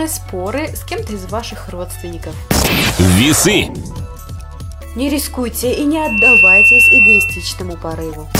споры с кем-то из ваших родственников. Весы! Не рискуйте и не отдавайтесь эгоистичному порыву.